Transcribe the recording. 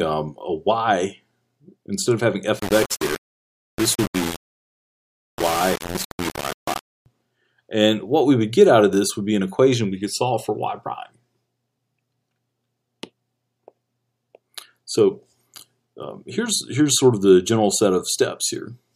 um, a y, instead of having f of x there, this would be y and this would be y prime. And what we would get out of this would be an equation we could solve for y prime. So um, here's here's sort of the general set of steps here,